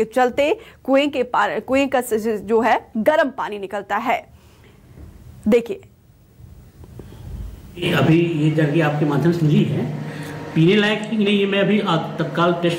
के चलते कुएं के कुएं का जो है गर्म पानी निकलता है देखिए अभी ये जगह आपके माध्यम से ली है पीने लायक नहीं ये मैं अभी तत्काल टेस्ट